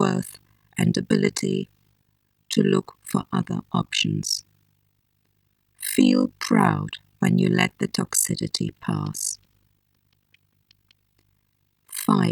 worth, and ability to look for other options. Feel proud when you let the toxicity pass. 5.